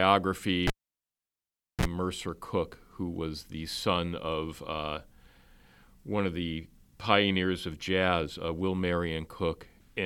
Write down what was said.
biography named Mercer Cook, who was the son of uh, one of the pioneers of jazz, uh, Will Marion Cook,